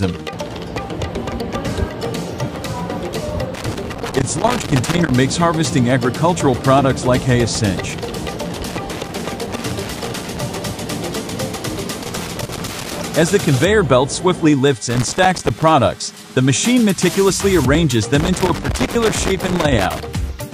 Its large container makes harvesting agricultural products like hay a cinch. As the conveyor belt swiftly lifts and stacks the products, the machine meticulously arranges them into a particular shape and layout.